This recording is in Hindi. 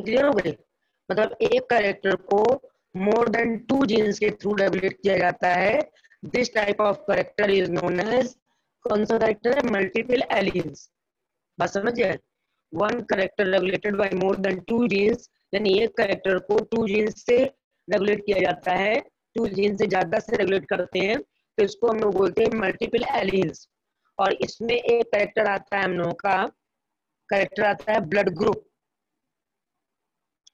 क्लियर हो गई मतलब एक करेक्टर को मोर देन टू जीन्स के थ्रू डेवलप किया जाता है this type of character is known as कौन सा करेक्टर है मल्टीपल एलियंस बात समझिए one character regulated by more than two genes यानी एक करेक्टर को टू जीन्स से रेगुलेट किया जाता है टू जीन्स से ज्यादा से रेगुलेट करते हैं तो इसको हम लोग बोलते हैं मल्टीपल एलियंस और इसमें एक करेक्टर आता है हम लोगों का करेक्टर आता है ब्लड ग्रुप